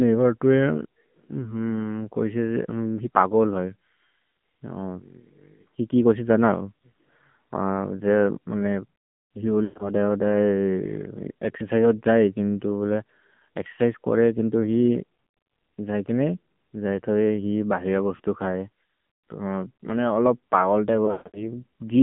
तुये कोइसे जे हि पगोल् है। हि कि कोइसे जन हो। हि ओले होद होद एक्सेर्चिसे हो जै, एक्सेर्चिसे कोरे केन्तु हि जै केने, जै थोइ हि बहरेर बोस्तु खये। मने अल पगोल् त्य्पे वरो हि।